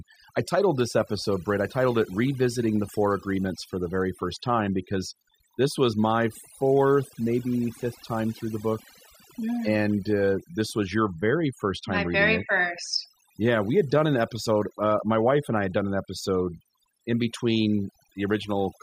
I titled this episode, Brit. I titled it "Revisiting the Four Agreements for the Very First Time" because this was my fourth, maybe fifth time through the book, mm. and uh, this was your very first time. My very it. first. Yeah, we had done an episode. Uh, my wife and I had done an episode in between the original